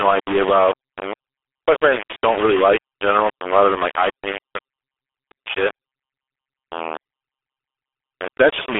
no idea about and quite frankly just don't really like in general because a lot of them like IPAs and shit just taste like shit. Um, that's, that's just me